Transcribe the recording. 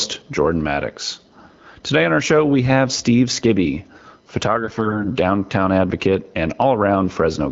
Jordan Maddox. Today on our show, we have Steve Skibby, photographer, downtown advocate, and all around Fresno